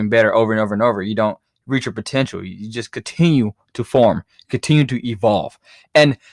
better over and over and over. You don't reach your potential. You just continue to form, continue to evolve. And